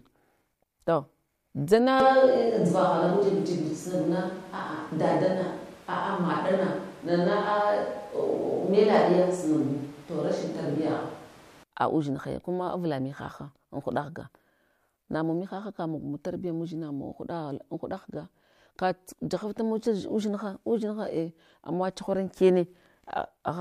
To dzana dzuvaha nagu jebu jebin. Sumabna a dadana aa maɗana nanana aa melaɗiya snabu. To rashin tarbiya a udzinha ya kuma avla mihaha an huɗa ghga. Namun mihaha kamogmun tarbiya mudzina mawa kugha an huɗa ghga. Ka ts fahaftamun judzinha, udzinha a ama wa chuhura an kene, a agha